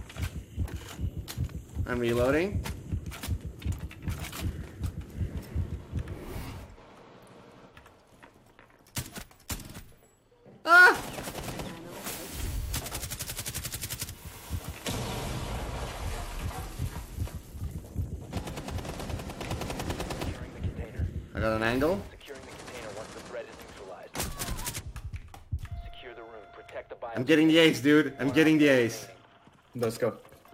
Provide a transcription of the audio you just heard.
I'm reloading. I got an angle. Securing the container once the threat is neutralized. Secure the room. Protect the bio. I'm getting the ace, dude. I'm getting the ace. Let's go.